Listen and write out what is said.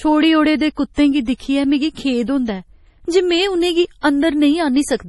छोड़ी ओड़े दे कुत्तें गी दिक्खियै मिगी खेद होंदा ऐ जे में उ'नें गी अंदर नेईं आह्न्नी सकदा।